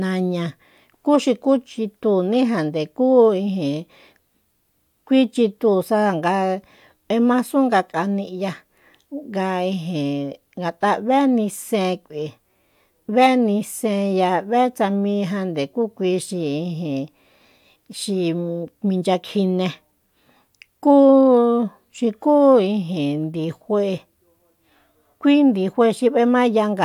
naña kú xukú chituni jande kú ijin kui chitusa nga ꞌbemasun ngakꞌa niꞌya nga ijin ngatꞌa ꞌbé nisen kꞌui ꞌbé nisenya ꞌbe tsamijande kú kui xi ijin xi mincha kjine kúu xukú ijin ndifue kui ndifue xi ꞌbemaya